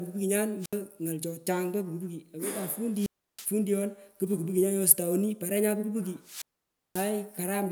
puki pukinyan ngai chochang mpo puki puki owetan fundi fundion ku puki puki nyan nyosutanu woni parenyan puki puki karam